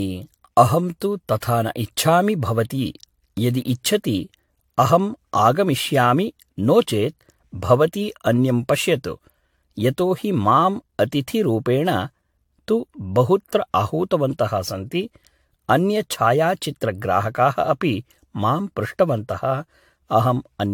अहं तु तथा न इच्छामि भवती यदि इच्छति अहं आगमिष्यामि नो चेद् भवती अन्यं पश्यतु यतोहि माम् अतिथिरुपेण तु बहुत्र आहूतवन्तः सन्ति अन्यछायाचित्रग्राहकाः अपि मां पृष्टवन्तः अहम्